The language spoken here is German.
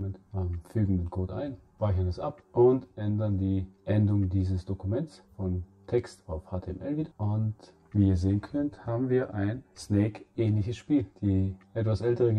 fügen den Code ein, speichern es ab und ändern die Endung dieses Dokuments von Text auf HTML wieder. Und wie ihr sehen könnt, haben wir ein Snake-ähnliches Spiel. Die etwas ältere